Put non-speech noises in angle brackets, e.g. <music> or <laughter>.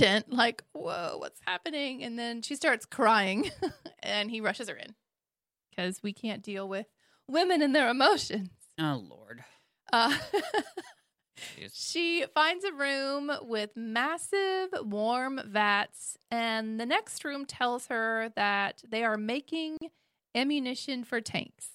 like, whoa, what's happening? And then she starts crying <laughs> and he rushes her in because we can't deal with women and their emotions. Oh, Lord. Uh, she finds a room with massive warm vats, and the next room tells her that they are making ammunition for tanks.